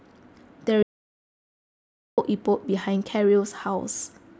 there Epok Epok behind Karyl's house